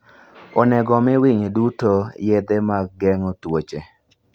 Onego omi winy duto yedhe mag geng'o tuoche.